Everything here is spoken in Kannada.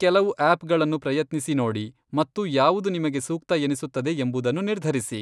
ಕೆಲವು ಆ್ಯಪ್ಗಳನ್ನು ಪ್ರಯತ್ನಿಸಿ ನೋಡಿ ಮತ್ತು ಯಾವುದು ನಿಮಗೆ ಸೂಕ್ತ ಎನಿಸುತ್ತದೆ ಎಂಬುದನ್ನು ನಿರ್ಧರಿಸಿ.